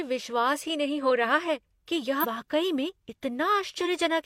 विश्वास ही नहीं हो रहा है कि यह वाकई में इतना आश्चर्यजनक